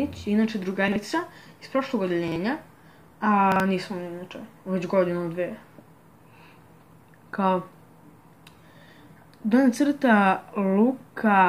Minić, inače drugarica iz prošlog odeljenja. A nismo inače, već godinu, dve. Kao, donja crta Luka